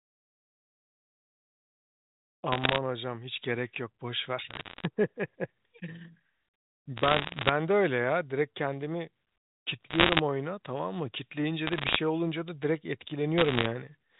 Aman hocam hiç gerek yok boş ver. Ben ben de öyle ya direkt kendimi kitliyorum oyuna tamam mı? Kitleyince de bir şey olunca da direkt etkileniyorum yani.